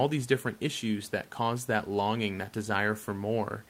all these different issues that cause that longing, that desire for more.